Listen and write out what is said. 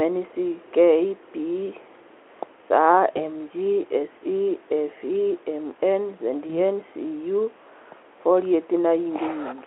C, K, P, ca, mg, se, fe, mn, zn, cu, foliate, na ingĩ nyingĩ.